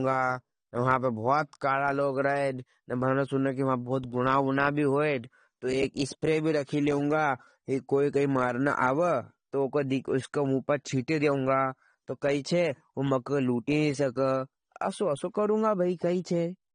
मावना भी होईज। तो एक इस्प्रेय भी रखी लेओंगा। कोई-कोई मार ना आवह, तो उसका मुपट छीते देओंगा। तो कही छे, उमका लूटी नहीं सका। अशो-अशो करूँगा भाई, कही छे।